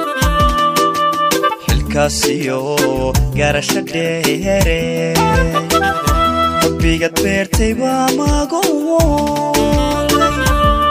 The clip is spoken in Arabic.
xilkaasiyo garasho dheere rabbigad beertay waa magoolay